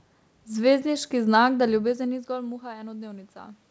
Zvezdniški znak, da ljubezen ni zgolj muha enodnevnica.